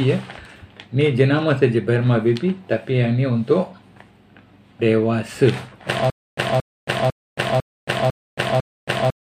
eh. Ni jenama saja Berma Baby. Tapi yang ni untuk dewasa. Okey.